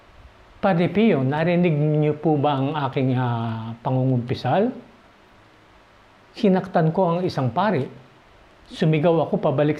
Padre Pio, narinig niyo po ba ang aking uh, pangungumpisal? Sinaktan ko ang isang pari. Sumigaw ako pabalik